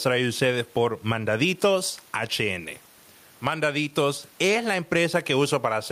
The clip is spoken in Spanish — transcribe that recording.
traído ustedes por Mandaditos HN. Mandaditos es la empresa que uso para